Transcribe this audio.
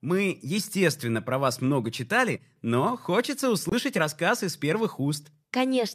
Мы, естественно, про вас много читали, но хочется услышать рассказ из первых уст. Конечно,